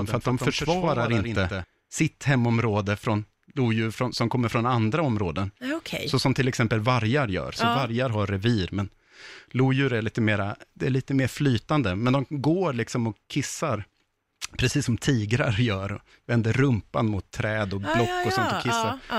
för att de försvarar inte sitt hemområde från lodjur från, som kommer från andra områden. Okay. Så som till exempel vargar gör, så ja. vargar har revir, men lodjur är lite, mera, det är lite mer flytande, men de går liksom och kissar precis som tigrar gör, vänder rumpan mot träd och block ah, ja, ja, och sånt och kissar.